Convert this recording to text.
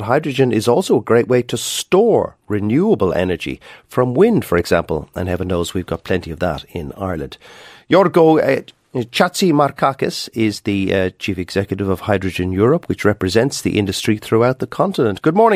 hydrogen is also a great way to store renewable energy from wind, for example, and heaven knows we've got plenty of that in Ireland. Jorgo, eh, Chatzimarkakis is the uh, chief executive of Hydrogen Europe, which represents the industry throughout the continent. Good morning,